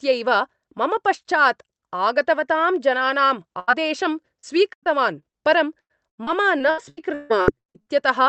मम पश्चात् आगतवतां जनानां आदेशं स्वीकृतवान् परं मम न स्वीकृतवान् इत्यतः